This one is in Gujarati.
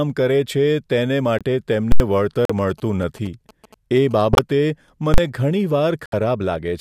કરે છે, તેને માટે તેમને વળતર મળતું નથી, એ બાબતે મને ઘણીવાર ખરાબ લાગે